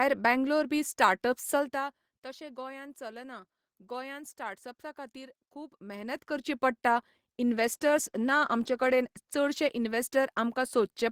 बेंगलोर बी स्टार्टअप्स चलता तशें गोयान चलना गोयान स्टार्टअप्सा खातीर खूब मेहनत करची पडटा इनवेस्टर्स ना आमचे कडेन चडशे इनवेस्टर आमकां सोदचे